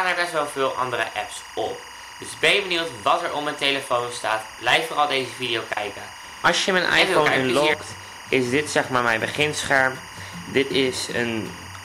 er best wel veel andere apps op. Dus ben je benieuwd wat er om mijn telefoon staat? Blijf vooral deze video kijken. Als je mijn iPhone unlockt, is dit zeg maar mijn beginscherm. Dit is een